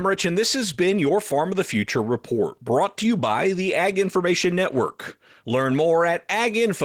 Hammerich, and this has been your Farm of the Future report, brought to you by the Ag Information Network. Learn more at